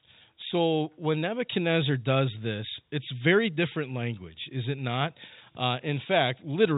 So when Nebuchadnezzar does this, it's very different language, is it not? Uh, in fact,